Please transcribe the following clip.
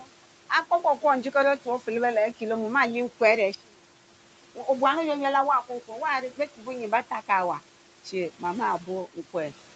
are quarr quarr njiekoro atrofele belleb akie lee muen ma lich A Nhwer are Ashimch ewab Oquenquen. Obuan yuelyuel eva betnorbinger betapka wa chi mámá Abó nkwerr